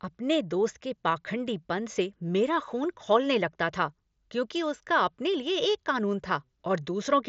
अपने दोस्त के पाखंडीपन से मेरा ख़ून खौलने लगता था क्योंकि उसका अपने लिए एक कानून था और दूसरों